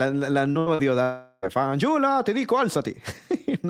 la, la, nuova Diodate fanciulla, ti dico alzati.